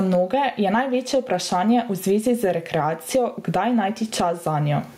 mnoge je največje vprašanje v zvezi z rekreacijo, kdaj najti čas zanjo.